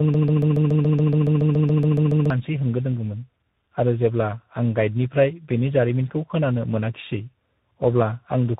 मानसि होंगो-दोंगोमोन, आरो जेब्ला आं गाइदनिफ्राय बेनि जारिमिनखौ खोनानो मोनाखिसै अब्ला आं